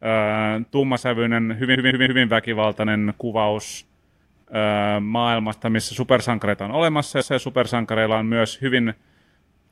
tummasävyinen, hyvin väkivaltainen kuvaus maailmasta, missä supersankareita on olemassa, ja supersankareilla on myös hyvin